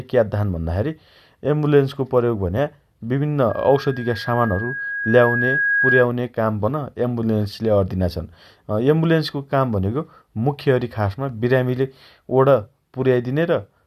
क्याद्दा छन् भन्दाखेरी एम्बुलेन्सको प्रयोग भन्या विभिन्न औसधीका सामानहरु ल्याउने पुर्याउने काम पन एम्बुलेन्सले अर्दिना छन् । एम्बुलेन्सको काम भनेको मुख्यअरि खासमा विरामी ओडा पुर्याइ दिने र